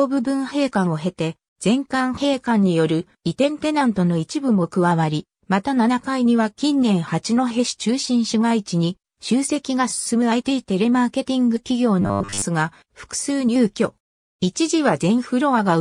部分閉館を経て、全館閉館による移転テナントの一部も加わり、また7階には近年八戸市中心市街地に集積が進む IT テレマーケティング企業のオフィスが複数入居。一時は全フロアが